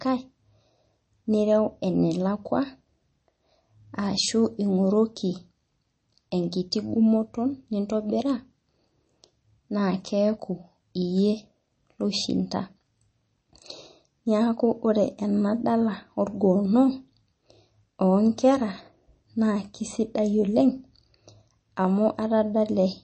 nireu enelakwa ashu ingoroki enkiti ngumoto nintobira naa keeku iyie loishinda. Neeku ore enadala orgoono onkera ,naa keisidai oleng amu tadale